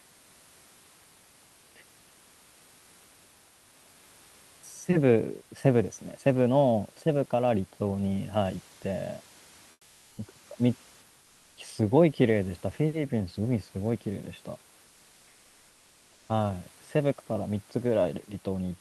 セブ、セブですね。セブの、セブから離島に、はい、行って、いくつかみすごい綺麗でした。フィリピン、すごい、すごい綺麗でした。はい。セブから3つぐらい離島に行っ